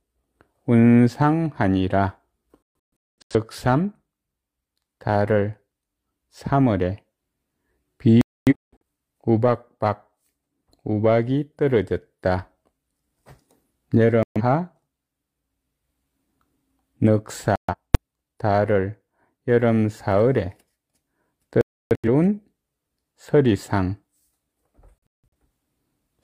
운상하니라 석삼 달을 3월에 비우 우박박 우박이 떨어졌다. 여름하 넉사 달을 여름 사흘에 떨어질 운 서리상